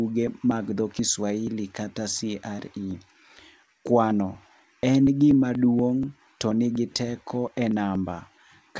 buge mag dho kiswahili kata CRE. Kwano, en gima duong' to nigi teko e namba,